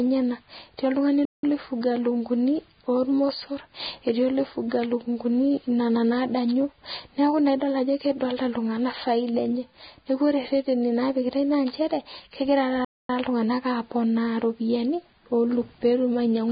enyenak etii oltungani loifuga ilukunkuni ormosor etii oloifuga lukunguni nanaa nadanyu neeku naa idolita ajo kedolita iltungana faida enye neeku ore reteni naapikitai naa ncheree kegira taata iltungana apoona ropiyani meetum ainyangu